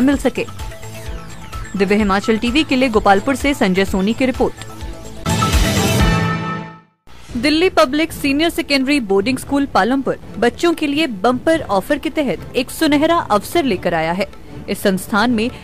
मिल सके दिव्य हिमाचल टीवी के लिए गोपालपुर ऐसी संजय सोनी की report Delhi public senior secondary boarding school Palampur बच्चों के लिए बम्पर ऑफर के तहत एक सुनहरा अवसर लेकर आया है इस संस्थान में